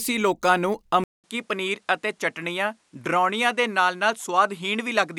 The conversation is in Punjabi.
ਲੋਕਾਂ ਨੂੰ ਅਮਰੀਕੀ ਪਨੀਰ ਅਤੇ ਚਟਣੀਆਂ ਡਰਾਉਣੀਆਂ ਦੇ ਨਾਲ ਨਾਲ ਸੁਆਦਹੀਣ ਵੀ ਲੱਗਦੀਆਂ